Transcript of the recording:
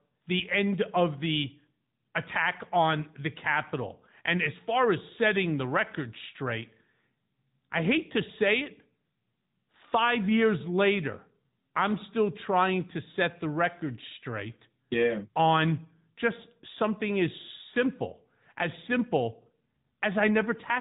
the end of the attack on the Capitol. And as far as setting the record straight, I hate to say it, five years later, I'm still trying to set the record straight yeah. on just something as simple, as simple as I never tax